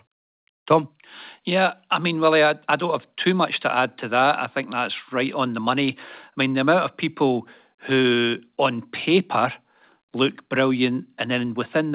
Tom? Yeah, I mean, Willie, I, I don't have too much to add to that. I think that's right on the money. I mean, the amount of people who, on paper, look brilliant, and then within